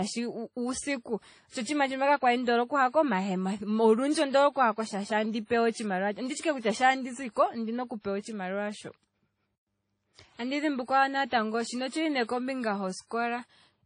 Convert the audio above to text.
shaashi uusiku, otsho otshiima tshimwe ka kwali ndoole okuhako, maala olundji onddole oku hako shaashi andi pewa otshimaliwa tshandje, onditshi ike kutya shaandi ziko. ondina oku pewa otshimaliwa sho, andi dhimbulukwa wo natango, shino otshili ne kombinga hosikola,